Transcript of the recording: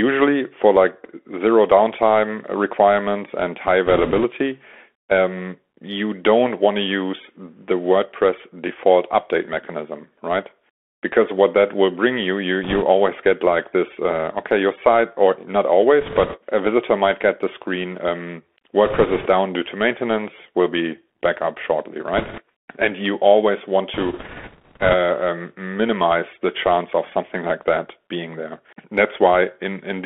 Usually, for like zero downtime requirements and high availability, um, you don't want to use the WordPress default update mechanism, right? Because what that will bring you, you you always get like this. Uh, okay, your site, or not always, but a visitor might get the screen. Um, WordPress is down due to maintenance. Will be back up shortly, right? And you always want to uh, um, minimize the chance of something like that being there. That's why in in